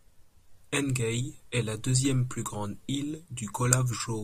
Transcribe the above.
Engey est la deuxième plus grande île du Kollafjörður.